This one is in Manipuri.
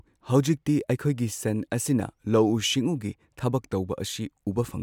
ꯍꯧꯖꯤꯛꯇꯤ ꯑꯩꯈꯣꯏꯒꯤ ꯁꯟ ꯑꯁꯤꯅ ꯂꯧꯎ ꯁꯤꯡꯎꯒꯤ ꯊꯕꯛ ꯇꯧꯕ ꯑꯁꯤ ꯎꯕ